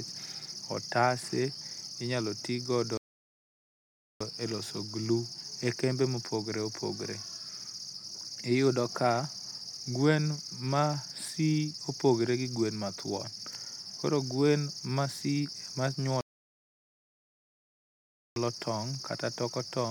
otase inyalo ti godoeloso glu, ekembe mopogore opogore . Iyudo ka gwen ma swi opogore gi gweno mathuon. Koro gwen masi manyuolo tong' kata toko tong'